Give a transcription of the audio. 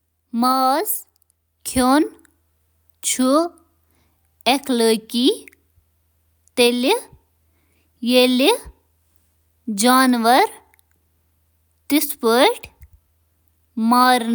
ماز کھینک اخلاقیات چُھ اکھ پیچیدٕ موضوع یتھ پیٹھ مختلف تناظرن سۭتۍ بحث ہیکو کٔرتھ، بشمول ماحولیٲتی، جانورن ہنٛد حقوق، تہٕ انسٲنی صحت: مخصوص حالاتن منٛز جمع گژھن وول ماز کھیون